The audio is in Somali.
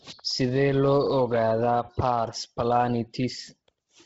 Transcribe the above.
Sidee loo ogaadaa pars planitis?